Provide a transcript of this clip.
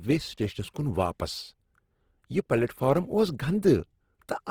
وے stations کن واپس ۔ یِہ پلیٹ فارم اوٚس گندٕ، تہٕ